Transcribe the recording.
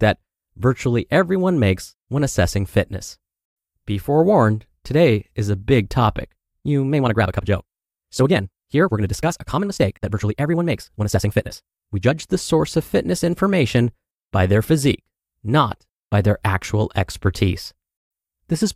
that virtually everyone makes when assessing fitness. Be forewarned, today is a big topic. You may want to grab a cup of joe. So again, here we're going to discuss a common mistake that virtually everyone makes when assessing fitness. We judge the source of fitness information by their physique, not by their actual expertise. This is